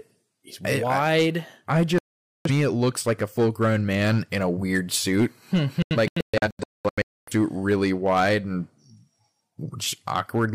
He's wide. I, I, just me it looks like a full grown man in a weird suit. like they had to like make this suit really wide and just awkward